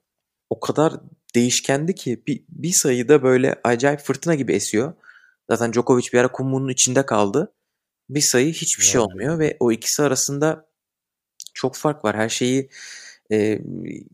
o kadar değişkendi ki bir, bir sayıda böyle acayip fırtına gibi esiyor. Zaten Djokovic bir ara kumunun içinde kaldı. Bir sayı hiçbir şey yani. şey olmuyor ve o ikisi arasında çok fark var. Her şeyi e,